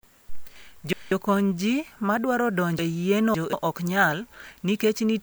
Jokonyji madwaro donjo e yieno ok nyal, nikech